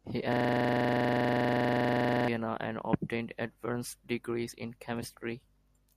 He Vienna and obtained advanced degrees in chemistry.